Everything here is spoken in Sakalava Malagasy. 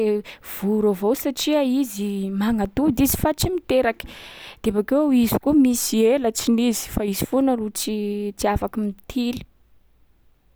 voro avao satria izy manatody izy fa tsy miteraky. De bakeo, izy koa misy helatsiny izy. Fa izy foana ro tsy- tsy afaky mitily.